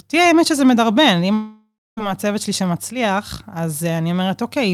אותי האמת שזה מדרבן. אם מהצוות שלי שמצליח, אז אני אומרת, אוקיי,